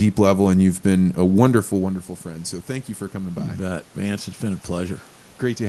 deep level, and you've been a wonderful, wonderful friend. So thank you for coming by. You bet. Vance, it's been a pleasure. Great to have you.